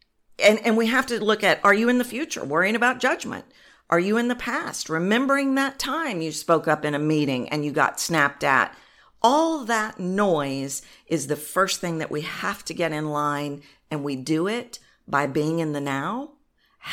And and we have to look at are you in the future worrying about judgment? Are you in the past remembering that time you spoke up in a meeting and you got snapped at? All that noise is the first thing that we have to get in line and we do it by being in the now,